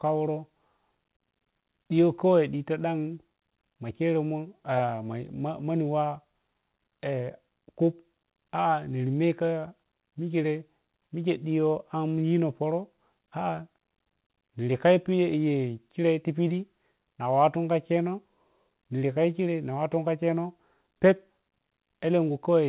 kha worah ɗiyo khawai difa dan ma kheromun salla mani wa kuɓ mikhe khine mine ɗiyo am yino pərə a’a likhapo yi ye kiye piɗi na wattu kha khenan likha ya yi ti piɗi na wattu kha kheno pep alenkhu khawai